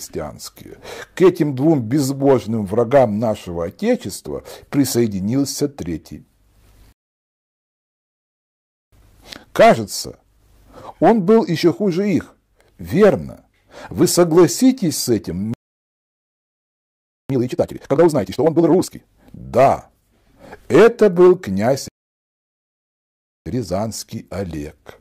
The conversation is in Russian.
христианские. К этим двум безбожным врагам нашего Отечества присоединился третий. Кажется, он был еще хуже их. Верно. Вы согласитесь с этим, милые читатели, когда узнаете, что он был русский? Да. Это был князь Рязанский Олег.